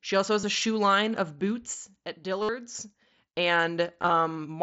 She also has a shoe line of boots at Dillard's. And um,